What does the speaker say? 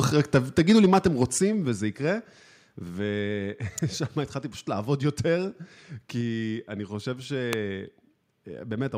רק, תגידו לי מה אתם רוצים וזה יקרה. ושם התחלתי פשוט לעבוד יותר, כי אני חושב ש... באמת,